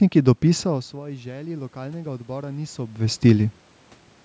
dopisa o svoji želji lokalnega odbora niso obvestili.